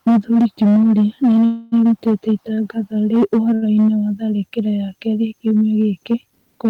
Mũthurĩ ti Mworia nĩ ararutite itangatho rĩu ũhoroinĩ wa tharĩkĩro ya kerĩ kiumĩa gĩkĩ,